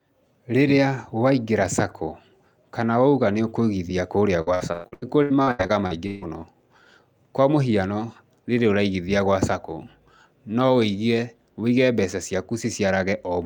Rĩrĩa waingĩra Sacco kana wauga nĩ ũkũigithia kũrĩa gwa Sacco, nĩ kũrĩ mawega maingĩ mũno. Kwa mũhiano, rĩrĩa ũraigithia gwa Sacco, no wũigie wũige mbeca ciaku ciciarage o